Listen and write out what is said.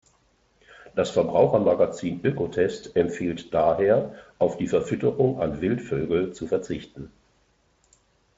Das Verbrauchermagazin Ökotest empfiehlt daher, auf die Verfütterung an Wildvögel zu verzichten.